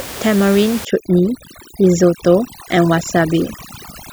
Tamarind Chutney Risotto and Wasabi